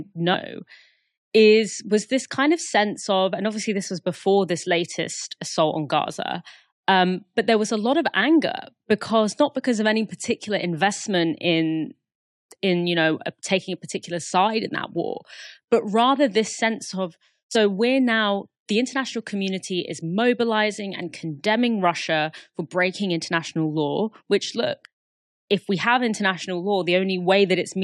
know, is was this kind of sense of, and obviously this was before this latest assault on Gaza, um, but there was a lot of anger because not because of any particular investment in in you know taking a particular side in that war, but rather this sense of so we're now the international community is mobilizing and condemning Russia for breaking international law, which, look, if we have international law, the only way that it's